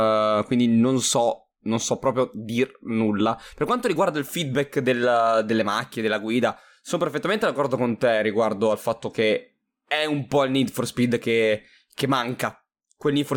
quindi non so non so proprio dir nulla. Per quanto riguarda il feedback del, delle macchie, della guida, sono perfettamente d'accordo con te riguardo al fatto che è un po' il Need for Speed che, che manca. Quel Need for